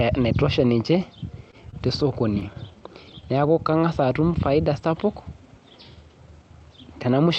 oitosha ninche tosokoni neaku kangasa atum faida sapuk